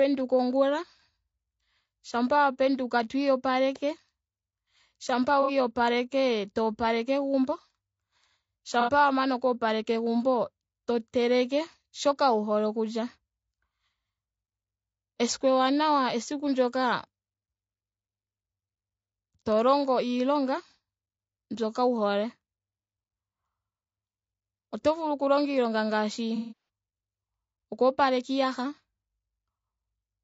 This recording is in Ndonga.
penduka ongula. shampa wa penduka to iyopaleke. shampa wa iyopaleke to opaleke egumbo. shampa wa mana oku opaleka egumbo to teleke shoka wu hole oku lya. Esiku ewanawa esiku ndyoka to longo iilonga mbyoka wu hole. Oto vulu oku longa iilonga ngaashi oku opaleka iiyaha.